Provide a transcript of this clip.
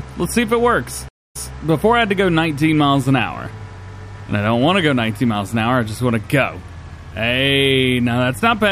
know. Let's see if it works. Before I had to go 19 miles an hour. And I don't want to go 19 miles an hour. I just want to go. Hey, now that's not